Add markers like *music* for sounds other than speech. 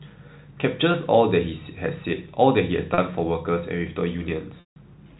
captures all that he *unintelligible* had said all that he has done for workers and with the unions